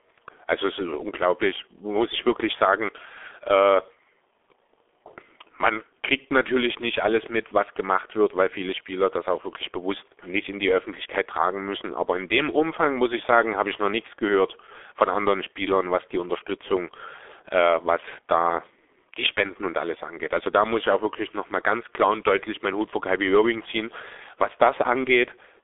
Also es ist unglaublich, muss ich wirklich sagen. Äh, man kriegt natürlich nicht alles mit, was gemacht wird, weil viele Spieler das auch wirklich bewusst nicht in die Öffentlichkeit tragen müssen. Aber in dem Umfang, muss ich sagen, habe ich noch nichts gehört von anderen Spielern, was die Unterstützung, äh, was da die Spenden und alles angeht. Also da muss ich auch wirklich nochmal ganz klar und deutlich meinen Hut vor Kyrie Irving ziehen. Was das angeht,